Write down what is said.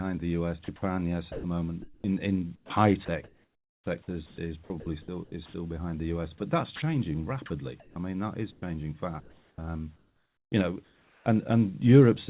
behind the US. Japan, yes, at the moment, in in high tech sectors is probably still is still behind the US, but that's changing rapidly. I mean, that is changing fast. Um, you know, and and Europe's